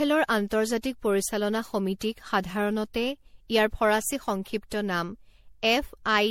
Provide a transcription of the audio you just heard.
আন্তৰ্জাতিক পৰিচালনা সমিতিক সাধাৰণতে ইয়াৰ ফৰাচী সংক্ষিপ্ত নাম এফআইডিই